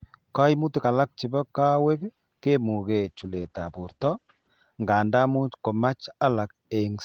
Kaimutik alak chebo kawaik kemuge chuletab borto, nga nda much komach alak